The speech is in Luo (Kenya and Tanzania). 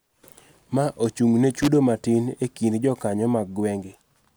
Ma ochung�ne chudo matin ekind jokanyo mag gwenge.